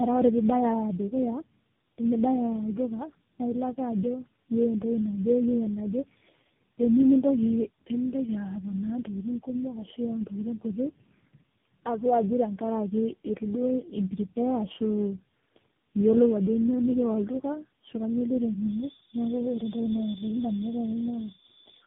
metaa ore pee ibaya dukuya tenibaya olduka, naa ilo ake ajo iyieu etoki naje iyieu enaje pee mitoki aponaa intokitin kumok ashu, pee miyau intokitin kutik atua aji te nkaraki itu duo i prepare ashu, iyiolou ajo kainyioo nikiwa olduka ashu, kainyioo iloito ainyiangu. Neaku ore etoki nalotu indamunot ainei naa,